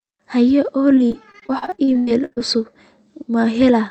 hey olly wax iimayl ah oo cusub ma helay